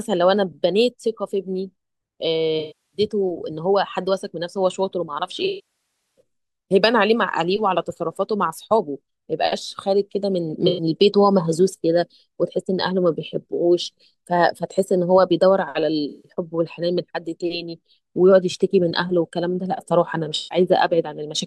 مثلا لو انا بنيت ثقه في ابني آه، اديته ان هو حد واثق من نفسه هو شاطر وما اعرفش ايه هيبان عليه مع عليه وعلى تصرفاته مع اصحابه ما يبقاش خارج كده من من البيت وهو مهزوز كده وتحس ان اهله ما بيحبوش ف- فتحس ان هو بيدور على ال- الحب والحنان من حد تاني ويقعد يشتكي من اهله والكلام ده لا صراحه انا مش عايزه ابعد عن المشاكل